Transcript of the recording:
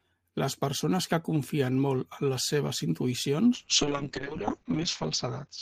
Les persones que confien molt en les seues intuïcions solen creure més falsedats.